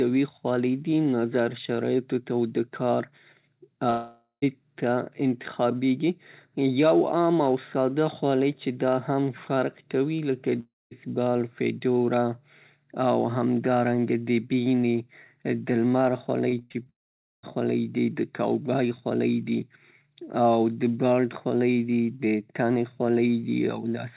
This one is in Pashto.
خولې دي نظر شرایطو ته او د کار محیط ته انتخابیږي یو عام او ساده خولي چی دا هم فرق کوي لکه بیس ګال، فیدوره او همدارنګه د بینی، د لمر خولۍ چې خولۍ دي، د کوبای خولۍ دي او د ګارد خولۍ د تنې خولۍ دي او داسې